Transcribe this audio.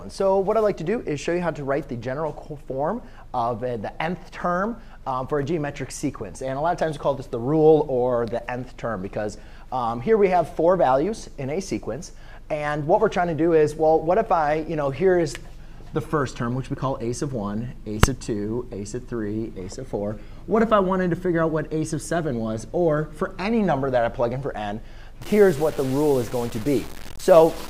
So what I'd like to do is show you how to write the general form of uh, the nth term um, for a geometric sequence. And a lot of times we call this the rule or the nth term because um, here we have four values in a sequence. And what we're trying to do is, well, what if I, you know, here is the first term, which we call a sub 1, a sub 2, a sub 3, a sub 4. What if I wanted to figure out what a sub 7 was? Or for any number that I plug in for n, here's what the rule is going to be. So